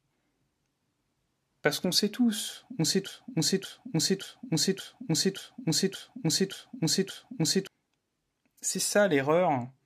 parce qu'on sait tous, on sait tous c'est ça l'erreur